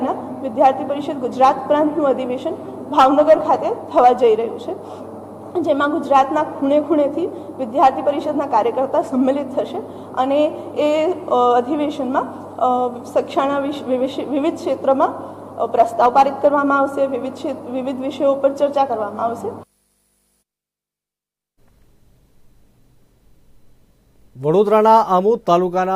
વિદ્યાર્થી પરિષદ ગુજરાત પ્રાંતનું અધિવેશન ભાવનગર ખાતે થવા જઈ રહ્યું છે જેમાં ગુજરાતના ખૂણે ખૂણેથી વિદ્યાર્થી પરિષદના કાર્યકર્તા સંમેલિત થશે અને એ અધિવેશનમાં શિક્ષણના વિવિધ ક્ષેત્રમાં પ્રસ્તાવ પારિત કરવામાં આવશે વિવિધ વિવિધ વિષયો પર ચર્ચા કરવામાં આવશે વડોદરાના આમોદ તાલુકાના